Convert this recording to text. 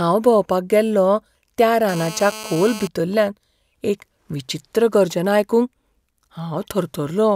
हांव भोंवपाक गेल्लों त्या रानाच्या खोल भितरल्यान एक विचित्र गर्जना आयकून हांव थरथरलों.